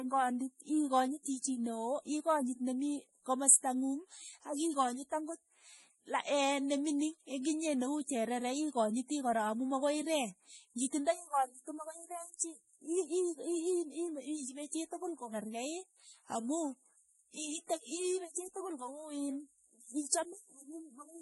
eng' kondit ikonyitii chii neoo ikonyit ne mii komasta ng'ung akikonyit akot la ne mining ing'inyee ne uu cherere ikonyitii kora amu mokoireeny, ng'itindoi konyit komokoi ireeny chii. ii- ii- ii chii tukul ko kerkeiit, amu ii- ite- iipe chii tukul ko uu iin ny ichame amu mokoi